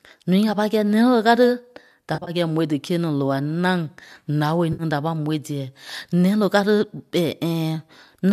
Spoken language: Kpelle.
núu a pâi kɛ́i nɛloŋ ká tí. Da pâi kɛi mò díká-ní loai ŋaŋ. Nao da pâi môi diɛ nɛloŋ káa tí